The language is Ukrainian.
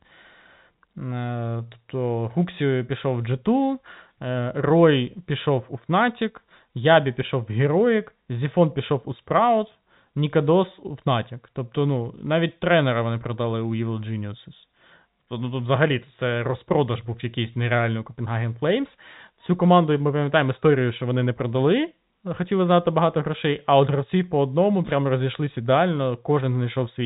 Е, тобто Хуксі пішов в G2, е, Рой пішов у Фнатік, Ябі пішов в Героїк, Зіфон пішов у Спраут, Нікадос у Фнатік. Тобто, ну, навіть тренера вони продали у Evil Geniuses. Тобто, ну тут взагалі це розпродаж був якийсь нереальний у Copenhagen Флеймс. Цю команду ми пам'ятаємо історію, що вони не продали, хотіли знати багато грошей, а от гравці по одному прямо розійшлись ідеально, кожен знайшов свій